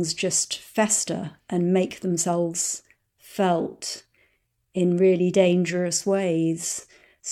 just fester and make themselves felt in really dangerous ways.